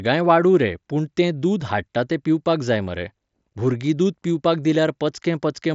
वाडूं रे पूण तें दूद हाडटा तें पिवपाक जाय मरे. भुरगीं दूद पिवपाक दिल्यार पचकें पचकें